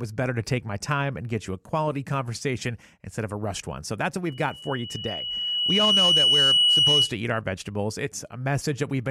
was better to take my time and get you a quality conversation instead of a rushed one. So that's what we've got for you today. We all know that we're supposed to eat our vegetables. It's a message that we've been